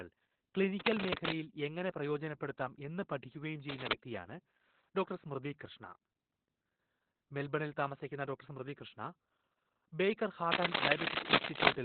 clinical മേഖലയിൽ എങ്ങനെ പ്രയോജനപ്പെടുത്താം എന്ന് പഠിക്കുകയും ചെയ്യുന്ന വ്യക്തിയാണ് ഡോക്ടർ സ്മൃതി കൃഷ്ണ മെൽബണിൽ താമസിക്കുന്ന doctor Smriti Krishna Baker heart and diabetes ഇൻസ്റ്റിറ്റ്യൂട്ടിൽ